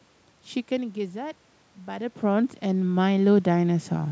Chicken Gizzard butter prawns and Milo Dinosaur